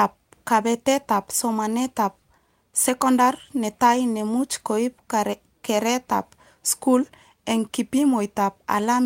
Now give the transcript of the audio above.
kabetetab somatetab sekondar netai nemuch koib keretab skul, eng kipimoitab